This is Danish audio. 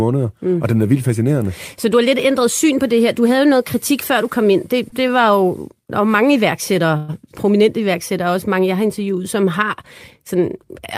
måneder, mm. og den er vildt fascinerende. Så du har lidt ændret syn på det her. Du havde jo noget kritik, før du kom ind. Det, det var jo og mange iværksættere, prominente iværksættere, også mange, jeg har interviewet, som har sådan, er